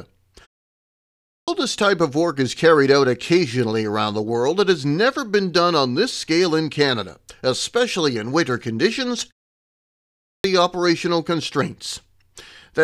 this type of work is carried out occasionally around the world, it has never been done on this scale in Canada, especially in winter conditions the operational constraints